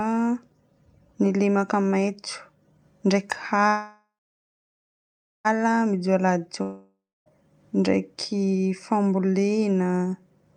ny lemaka maitso, ndraiky hala mijoalajoala, ndraiky fambolena.